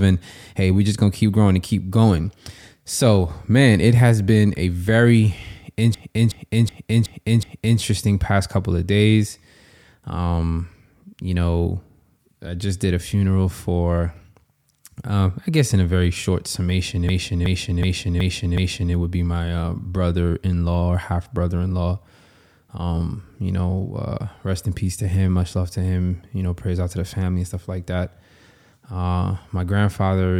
And hey, we're just gonna keep growing and keep going. So, man, it has been a very interesting past couple of days. Um, you know, I just did a funeral for uh, I guess in a very short summation, it would be my uh, brother in law or half brother in law. Um, you know, uh, rest in peace to him. Much love to him. You know, prayers out to the family and stuff like that. Uh, my grandfather